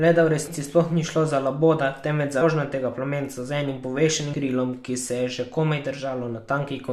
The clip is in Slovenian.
Le da v resnici sploh ni šlo za laboda, temveč za rožnatega plamenca z enim povešenim krilom, ki se je še komaj držalo na tanki